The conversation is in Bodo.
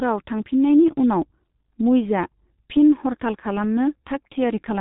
घरआव थांफिन्नायनि उनाव, मुइजआ फिन हरथाल खालामनो थाग थियारि खालामो।